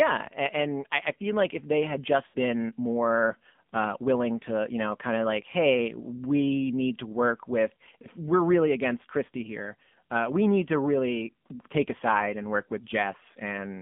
yeah, and, and I, I feel like if they had just been more uh, willing to, you know, kind of like, hey, we need to work with, if we're really against Christie here, uh, we need to really take a side and work with Jess and